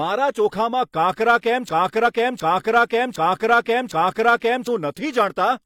મારા ચોખામાં કાંકરા કેમ કરવાનું નથી જાણતા?